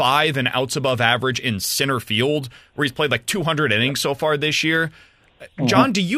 five and outs above average in center field, where he's played like 200 innings so far this year. John, mm-hmm. do you